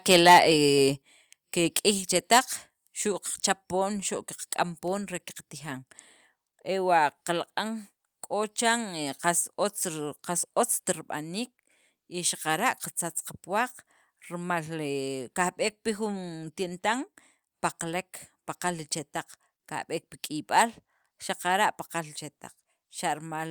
kela' he kek'iy chetaq, xu' qachap poon, xu' qaqk'am poon, re qatijan, e wa qalaq'an k'o chan qas otz ri qas ost rib'aniik, y xaqara' qazatz qapuwaq rimal he kajb'ek pi jun tientan paqalek, paqal li chetaq, kajb'eek pi k'iyb'al xaqara' paqal li chetaq, xa' rimal